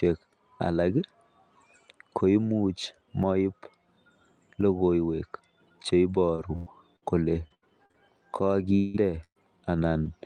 alak koimuch moib logoiywek che iboru kole koginde anan